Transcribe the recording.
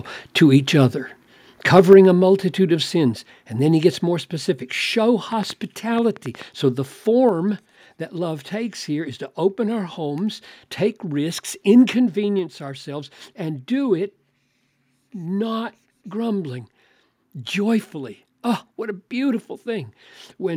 to each other covering a multitude of sins. And then he gets more specific show hospitality. So the form that love takes here is to open our homes, take risks, inconvenience ourselves, and do it not grumbling, joyfully. Oh, what a beautiful thing when